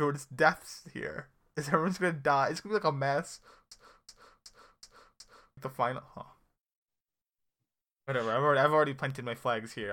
everyone's deaths here. Is everyone's gonna die? It's gonna be like a mass the final. Huh. Whatever. I've already, I've already planted my flags here.